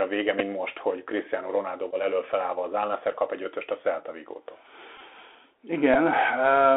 a vége, mint most, hogy Cristiano Ronaldoval elől felállva az állászer kap egy ötöst a Celta Vigótól. Igen,